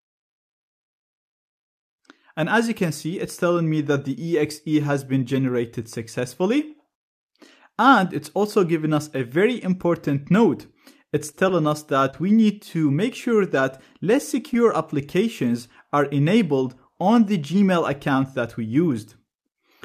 And as you can see, it's telling me that the exe has been generated successfully. And it's also giving us a very important note. It's telling us that we need to make sure that less secure applications are enabled on the Gmail account that we used.